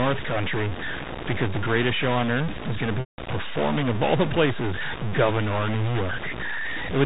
North Country because the greatest show on earth is going to performing of all the places, Gouverneur New York. It would